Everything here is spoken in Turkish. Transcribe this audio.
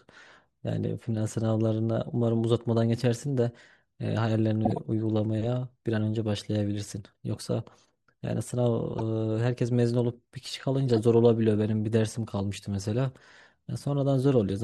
Yani final sınavlarına umarım uzatmadan geçersin de e, hayallerini uygulamaya bir an önce başlayabilirsin. Yoksa yani sınav e, herkes mezun olup bir kişi kalınca zor olabiliyor. Benim bir dersim kalmıştı mesela. Ya sonradan zor oluyor.